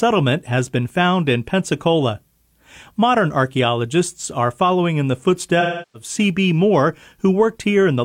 settlement has been found in Pensacola. Modern archaeologists are following in the footsteps C.B. Moore, who worked here in the